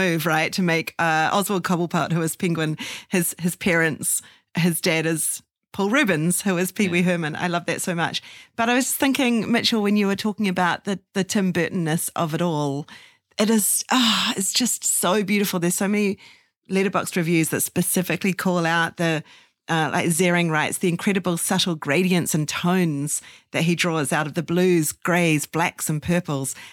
move, right, to make uh, Oswald Cobblepot, who is Penguin, his his parents, his dad is Paul Reubens, who is Pee Wee yeah. Herman. I love that so much. But I was thinking, Mitchell, when you were talking about the the Tim Burtonness of it all, it is, oh, it's just so beautiful. There's so many Letterboxd reviews that specifically call out the uh, like Zherrig writes, the incredible subtle gradients and tones that he draws out of the blues, greys, blacks, and purples.